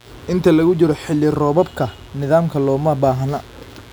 Inta lagu jiro xilli-roobaadka, nidaamka looma baahna.